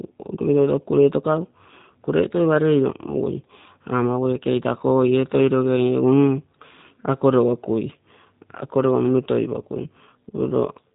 kukurei, kukurei toiparei iomugui. Amagu ee keitako oie iniorui egu mm ako logokui, ako logomino toipokui, ako logomino toipoka uuru